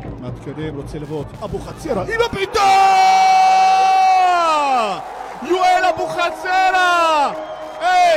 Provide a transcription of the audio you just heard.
מתקדם, רוצה לבעוט, אבוחצירה, עם הבעיטה! יואל אבוחצירה! איזה